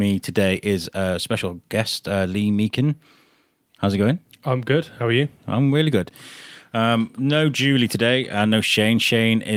me today is a special guest, uh, Lea Meakin. How's it going? I'm good. How are you? I'm really good. Um, no Julie today, uh, no Shane. Shane is